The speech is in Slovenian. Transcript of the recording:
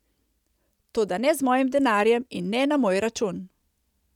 Toda ne z mojim denarjem in ne na moj račun.